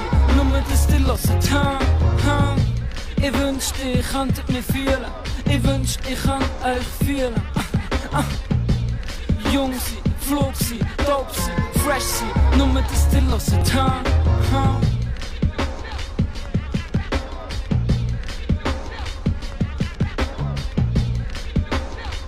Nur mit ihr hört. Ha, Ich wünschte, ihr könntet mir fühlen. Ich wünschte, ihr könnt euch fühlen. Aha, aha. Jung sie, flog sie, dope sie. mercy, no matter still lost the time. Huh?